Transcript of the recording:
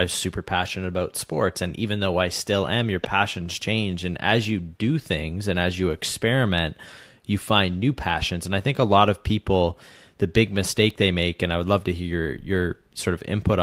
was super passionate about sports, and even though I still am, your passions change, and as you do things and as you experiment, you find new passions. And I think a lot of people, the big mistake they make, and I would love to hear your, your sort of input